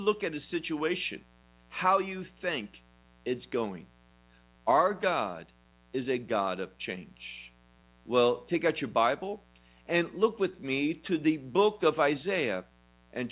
look at a situation, how you think it's going. Our God is a God of change. Well, take out your Bible and look with me to the book of Isaiah and